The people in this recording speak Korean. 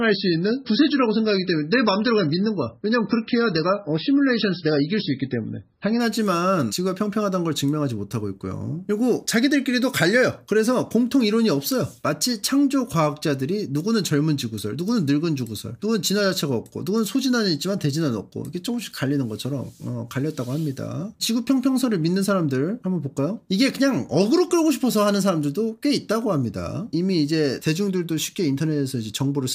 수 있는 구세주라고 생각하기 때문에 내 마음대로 그냥 믿는 거야. 왜냐면 그렇게 해야 내가 어, 시뮬레이션에서 내가 이길 수 있기 때문에. 당연하지만 지구가 평평하다는 걸 증명하지 못하고 있고요. 그리고 자기들끼리도 갈려요. 그래서 공통 이론이 없어요. 마치 창조 과학자들이 누구는 젊은 지구설, 누구는 늙은 지구설, 누구는 진화 자체가 없고, 누구는 소진화는 있지만 대진화는 없고 이게 조금씩 갈리는 것처럼 어, 갈려 생다고 합니다. 지구 평평설을 믿는 사람들 한번 볼까요? 이게 그냥 어그로 끌고 싶어서 하는 사람들도 꽤 있다고 합니다. 이미 이제 대중들도 쉽게 인터넷에서 이제 정보를